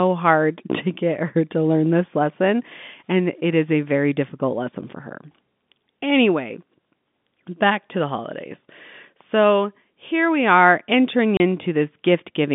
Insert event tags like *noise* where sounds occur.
hard *laughs* to get her to learn this lesson, and it is a very difficult lesson for her. Anyway, back to the holidays. So, here we are entering into this gift giving